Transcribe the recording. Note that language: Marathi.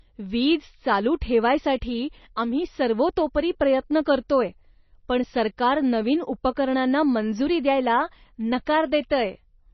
वीज चालू ठेवायसाठी आम्ही सर्वतोपरी प्रयत्न करतोय, पण सरकार नवीन उपकरणांना मंजुरी द्यायला नकार देतंय.